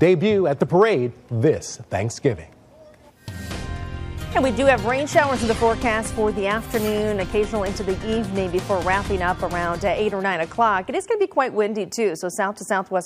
debut at the parade this Thanksgiving. And we do have rain showers in the forecast for the afternoon, occasional into the evening before wrapping up around uh, 8 or 9 o'clock. It is going to be quite windy too, so south to southwest